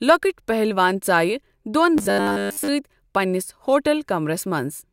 لوكٕٹۍ پہلوان ژایہ دوٚن زنانَن سۭتۍ پنِنس ہوٹل کمرَس منٛز ۔